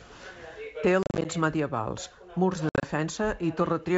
Té elements medievals, murs de defensa i torre